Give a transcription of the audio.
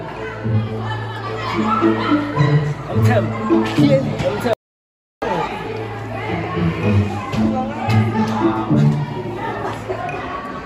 Ông thầm, thiên, ông thầm